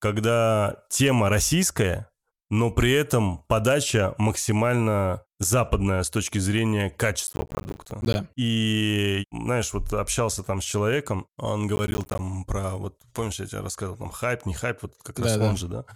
когда тема российская, но при этом подача максимально западная с точки зрения качества продукта. Да. И, знаешь, вот общался там с человеком, он говорил там про, вот помнишь, я тебе рассказывал, там хайп, не хайп, вот как да, раз да. он же, да?